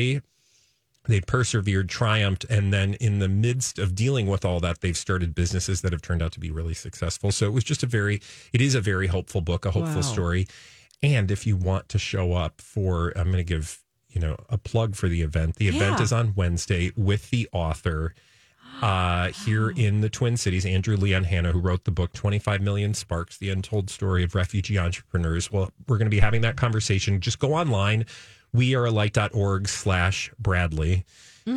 they persevered, triumphed, and then in the midst of dealing with all that, they've started businesses that have turned out to be really successful. So it was just a very, it is a very hopeful book, a hopeful wow. story. And if you want to show up for, I'm going to give you know a plug for the event. The yeah. event is on Wednesday with the author uh, here in the Twin Cities, Andrew Leon Hanna, who wrote the book 25 Million Sparks, The Untold Story of Refugee Entrepreneurs. Well, we're going to be having that conversation. Just go online, wearealight.org slash Bradley. Mm.